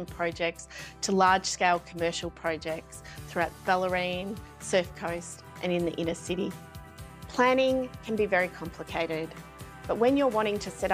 projects to large scale commercial projects throughout Bellarine, Surf Coast and in the inner city. Planning can be very complicated, but when you're wanting to set